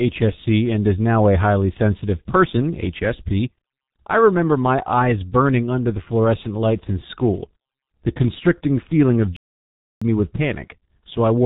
HSC and is now a highly sensitive person, HSP, I remember my eyes burning under the fluorescent lights in school. The constricting feeling of me with panic, so I wore